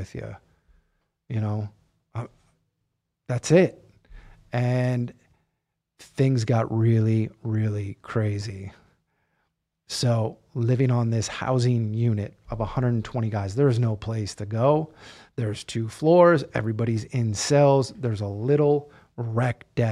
with you you know I, uh, that's it and things got really really crazy so living on this housing unit of 120 guys there's no place to go there's two floors everybody's in cells there's a little rec